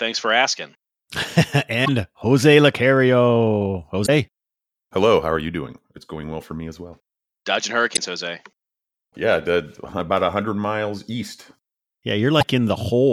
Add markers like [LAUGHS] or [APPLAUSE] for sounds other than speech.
Thanks for asking. [LAUGHS] and Jose Lacario. Jose. Hello. How are you doing? It's going well for me as well. Dodging hurricanes, Jose. Yeah, the, about 100 miles east. Yeah, you're like in the whole